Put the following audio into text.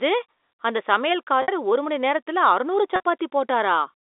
எது அந்த சமையல்காரர் ஒரு மணி நேரத்துல அறநூறு சப்பாத்தி போட்டாரா!